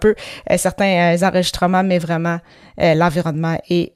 peu euh, certains euh, enregistrements, mais vraiment, euh, l'environnement est